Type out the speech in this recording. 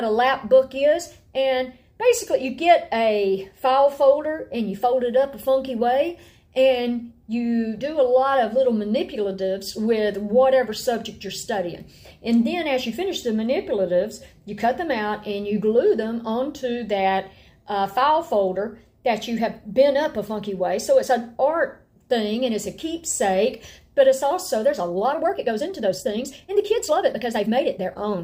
a lap book is. And basically you get a file folder and you fold it up a funky way and you do a lot of little manipulatives with whatever subject you're studying. And then as you finish the manipulatives, you cut them out and you glue them onto that uh, file folder that you have bent up a funky way. So it's an art thing and it's a keepsake, but it's also, there's a lot of work that goes into those things. And the kids love it because they've made it their own.